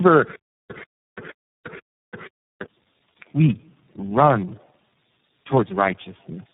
We run towards righteousness.